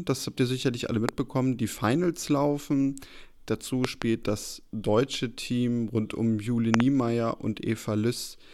Das habt ihr sicherlich alle mitbekommen. Die Finals laufen. Dazu spielt das deutsche Team rund um Jule Niemeyer und Eva Lüss